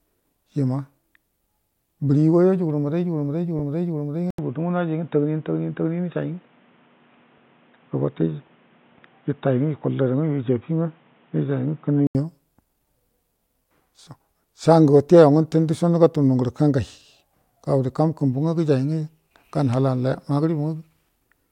ima buruggo ijugurə mbədai ijugurə mbədai ijugurə mbədai nga lugu dumu najai nga dagəni tagəni nga ijai nga wute itai nga yukullai nga yu ijafi nga ijai nga kənumyo sangə wute yau nga wuto nduso nugartu ugərə kangai gaudə kam kumbu nga gəjai nga gan hala magəriba nga